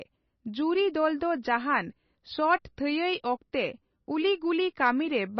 ᱡᱩᱨᱤ ᱫᱚᱞᱫᱚ ᱡᱟᱦᱟᱸᱱ ᱥᱚᱴ ᱛᱷᱟᱹᱭᱟᱹᱭ ᱚᱠᱛᱮ ᱩᱞᱤᱼᱜᱩᱞᱤ ᱠᱟᱹᱢᱤᱨᱮ